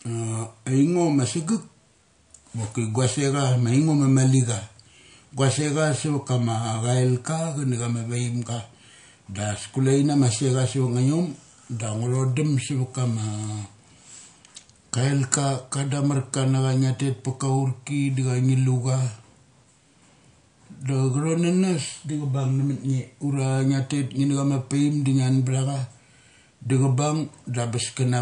aingoma sagek, maki gua secha ma aingo mali cha. Gu secha savat kama a chail ka kana cham vaimga. Das kule inama secha savat ngathon. Da ngu tho dum savat kama kailka ka da marka nacha. Ngia tet pa kaurki da cha ngi lucha, da chathon nanas da cha vung nummunge. Ure ngra tet ngi na chama parm dangian bitha cha, da cha bung da bes kana